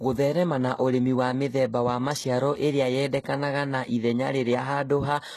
Gũtherema na ũrĩmi wa mĩthemba wa maciaro ĩrĩa yendekanaga na ithenya rĩariĩ handũ ha